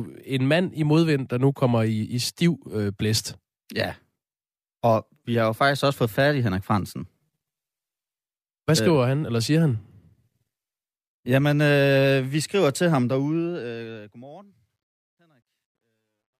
en mand i modvind, der nu kommer i, i stiv øh, blæst. Ja, og vi har jo faktisk også fået fat i Henrik Fransen. Hvad skriver øh, han, eller siger han? Jamen, øh, vi skriver til ham derude. Øh, godmorgen, Henrik. Øh, har